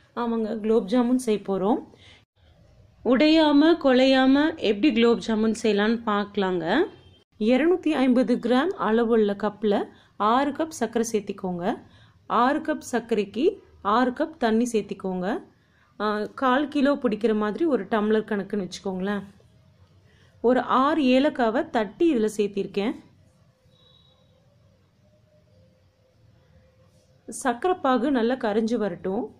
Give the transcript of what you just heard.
ஆமாங்க குலோப் ஜாமுன் செய்ய போகிறோம் உடையாமல் கொலையாமல் எப்படி குலோப் ஜாமுன் செய்யலான்னு பார்க்கலாங்க இரநூத்தி ஐம்பது கிராம் அளவுள்ள கப்பில் ஆறு கப் சர்க்கரை சேர்த்திக்கோங்க ஆறு கப் சர்க்கரைக்கு ஆறு கப் தண்ணி சேர்த்திக்கோங்க கால் கிலோ பிடிக்கிற மாதிரி ஒரு டம்ளர் கணக்குன்னு வச்சுக்கோங்களேன் ஒரு ஆறு ஏலக்காவை தட்டி இதில் சேர்த்திருக்கேன் சர்க்கரைப்பாகு நல்லா கரைஞ்சி வரட்டும்